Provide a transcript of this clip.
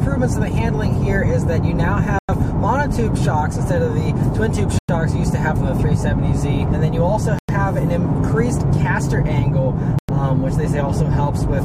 improvements to the handling here is that you now have monotube shocks instead of the twin tube shocks you used to have on the 370Z, and then you also have an increased caster angle, um, which they say also helps with